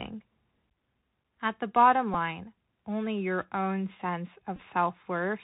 At the bottom line, only your own sense of self worth